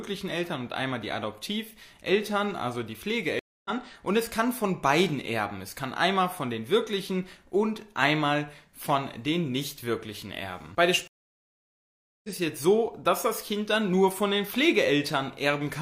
wirklichen Eltern und einmal die Adoptiveltern, also die Pflegeeltern. Und es kann von beiden erben. Es kann einmal von den wirklichen und einmal von den nicht wirklichen Erben. Bei der es jetzt so, dass das Kind dann nur von den Pflegeeltern erben